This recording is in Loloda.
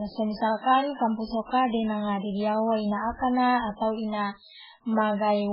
semisalkan kampus oka de nanga didiawo ina akana atau ina magae